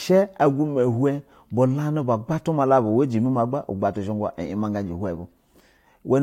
shɛ aguma uhin bulani ba gbatu malabu uwɛ jimi ma ugbatu zhuga nu